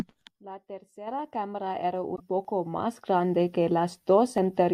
La tercera cámara era un poco más grande que las dos